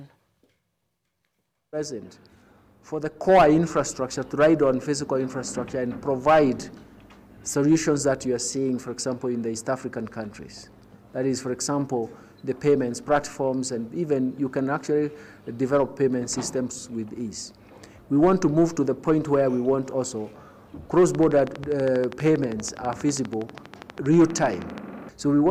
Present for the core infrastructure to ride on physical infrastructure and provide solutions that you are seeing, for example, in the East African countries. That is, for example, the payments platforms, and even you can actually develop payment systems with ease. We want to move to the point where we want also cross-border uh, payments are feasible real time. So we want